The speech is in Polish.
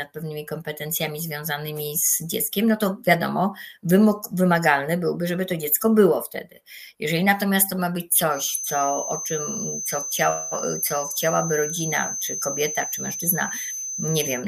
nad pewnymi kompetencjami związanymi z dzieckiem, no to wiadomo, wymóg wymagalny byłby, żeby to dziecko było wtedy. Jeżeli natomiast to ma być coś, co, o czym, co, chciał, co chciałaby rodzina, czy kobieta, czy mężczyzna, nie wiem,